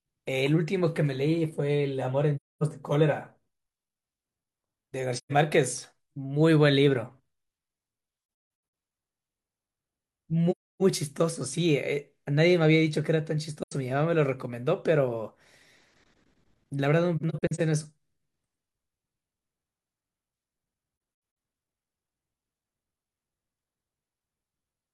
Eh, el último que me leí fue El amor en de cólera de García Márquez. Muy buen libro. Muy, muy chistoso, sí. eh, nadie me había dicho que era tan chistoso. Mi mamá me lo recomendó, pero la verdad no, no pensé en eso.